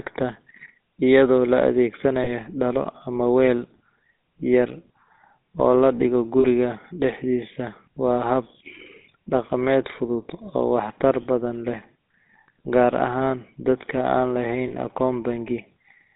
lacagta iyadoo la adeegsanayo dhalo ama weel yar oo la dhigo guriga dhexdiisa waa hab dhaqameed fudud oo waxtar badan leh, gaar ahaan dadka aan lahayn akoon bangi